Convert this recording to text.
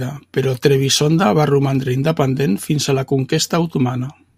però Trebisonda va romandre independent fins a la conquesta otomana.